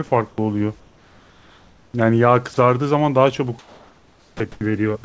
farklı oluyor. Yani yağ kızardığı zaman daha çabuk tepki veriyor